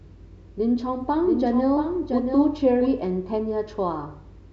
Lim Chong Pang Janil Puthucheary and Tanya Chua